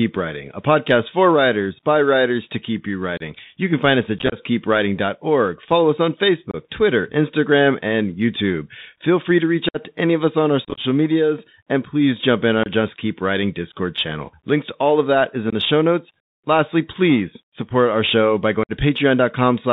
Keep Writing, a podcast for writers, by writers, to keep you writing. You can find us at justkeepwriting.org. Follow us on Facebook, Twitter, Instagram, and YouTube. Feel free to reach out to any of us on our social medias, and please jump in our Just Keep Writing Discord channel. Links to all of that is in the show notes. Lastly, please support our show by going to patreon.com slash